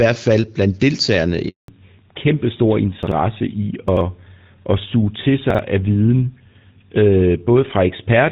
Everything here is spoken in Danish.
hvert fald blandt deltagerne kæmpe stor interesse i at, at suge til sig af viden, øh, både fra eksperter,